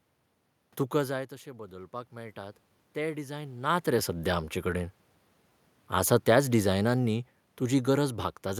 तुका जाय तशे बदलपाक मेळटात ते डिझायन नात रे सध्या आमचेकडेन. आसा त्याच डिझायनांनी तुजी गरज भागता जाल्यार